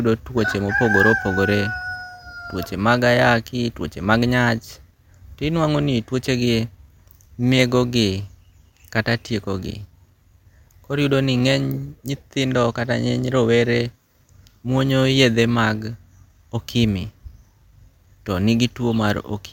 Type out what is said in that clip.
yudo tuoche mopogore opogore tuoche mag ayaki, tuoche mag nyach, tinwango' ni twochegie negogi kata tiekogi. Koro iyudo ni nge'ny nyithindo kata nge'ny rowere muonyo yethe mag okimi to nigi two mag